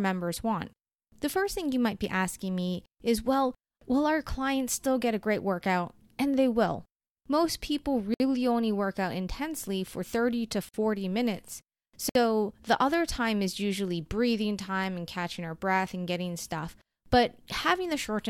members want. The first thing you might be asking me is well, will our clients still get a great workout? And they will most people really only work out intensely for 30 to 40 minutes. So the other time is usually breathing time and catching our breath and getting stuff. But having the shortened